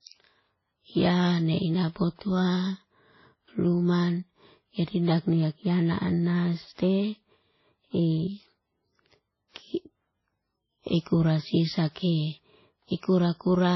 Yaa neinaa botuwaa, luman yadindakni yakiyana anna s'tee, ki ekura sisake. Eekura kuraa